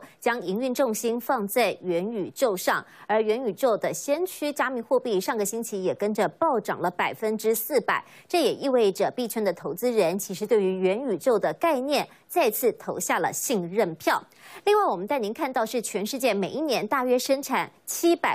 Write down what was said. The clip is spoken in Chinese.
将营运重心放在元宇宙上，而元宇宙的先驱加密货币上个星期也跟着暴涨了百分之四百，这也意味着币圈的。投资人其实对于元宇宙的概念再次投下了信任票。另外，我们带您看到是全世界每一年大约生产七百